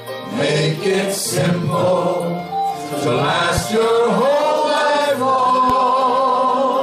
Make it simple to last your whole life long.